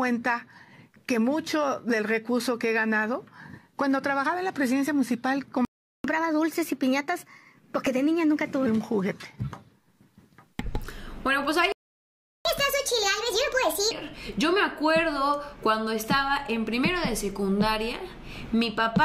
cuenta que mucho del recurso que he ganado, cuando trabajaba en la presidencia municipal, compraba dulces y piñatas porque de niña nunca tuve un juguete. Bueno, pues ahí está Xochitl Galvez. Yo lo puedo decir. Yo me acuerdo cuando estaba en primero de secundaria mi papá